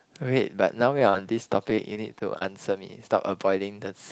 wait but now we are on this topic you need to answer me stop avoiding the